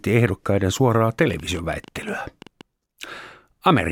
presidenttiehdokkaiden suoraa televisioväittelyä? Amerikan